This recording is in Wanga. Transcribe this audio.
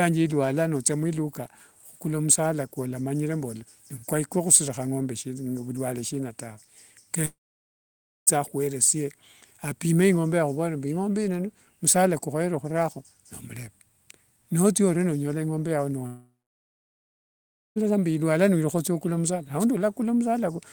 yange iluala nothia mwiluka okhukula musala kolomanyire nikwohusirikha vulwale ingombe shina sina we. Kenya niwitha ahueresie apime ingombe akhuvorere mbu ingombe ino musala kwohoere hurakho nemulemu. Notsia oryo walanyola ingombe nonyokosie nolola sa mbu iluala n wirukha huthia khukula musala aundi walakula musala